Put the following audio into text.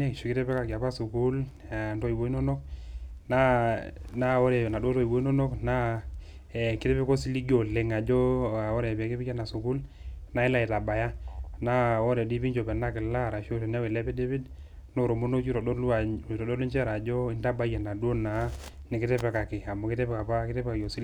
ashu kitipikaki apa sukul intoiwuo inonok naa ore inaduo toiwuo inonok naa kitipika osiligi oleng ajo ore pekipiki enasukul naa ilo aitabaya naa ore pinchok enakila ashu tenipik elepidpid naa ormonokie oitodolu ajo ntabayie enaduo naa nikitipikaki amu kitipikaki apa osiligi